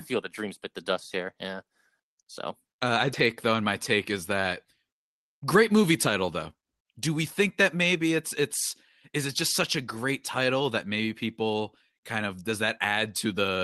if Field of Dreams bit the dust here. Yeah, so uh, I do take though, and my take is that great movie title though. Do we think that maybe it's it's is it just such a great title that maybe people kind of does that add to the